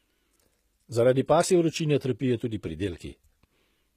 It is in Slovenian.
Zaradi pasje vročine trpijo tudi pridelki.